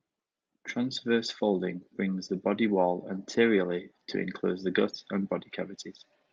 Transverse folding brings the body wall anteriorly to enclose the gut and body cavities.